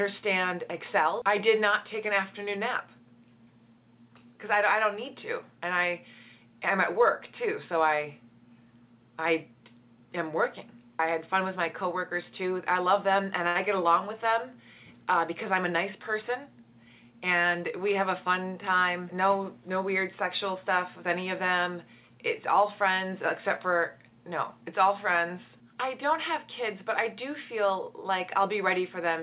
understand Excel. I did not take an afternoon nap because I, I don't need to, and I am at work too, so I I am working. I had fun with my coworkers too. I love them, and I get along with them uh, because I'm a nice person and we have a fun time. No, no weird sexual stuff with any of them. It's all friends except for, no, it's all friends. I don't have kids, but I do feel like I'll be ready for them soon